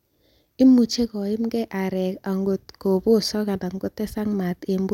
Imuch koimgee areek angot ko bosok anan kotesak maat en